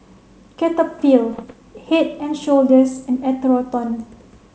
Cetaphil Head and Shoulders and Atherton